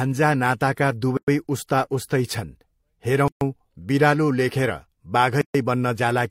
भान्जा नाताका दुवै उस्ता उस्तै छन्, हेरौँ, बिरालो लेखेर बाघै बन्न जाला कि?